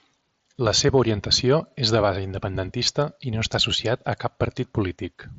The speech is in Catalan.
La seva orientació és de base independentista i no està associat a cap partit polític.